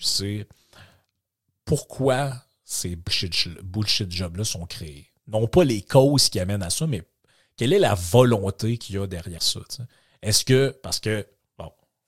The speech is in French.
c'est pourquoi ces bullshit, jobs-là sont créés? Non pas les causes qui amènent à ça, mais quelle est la volonté qu'il y a derrière ça? Est-ce que, parce que, bon,